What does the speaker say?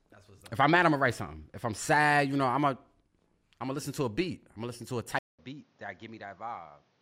That's what's up. If I'm mad, I'm gonna write something. If I'm sad, you know, I'm gonna am gonna listen to a beat. I'm gonna listen to a type of beat that give me that vibe.